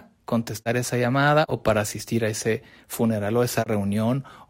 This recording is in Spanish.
contestar esa llamada o para asistir a ese funeral o esa reunión